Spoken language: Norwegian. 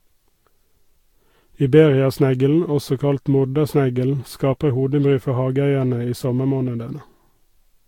Iberiasneglen, også kalt mordersneglen, skaper hodebry for hageeierne i sommermånedene.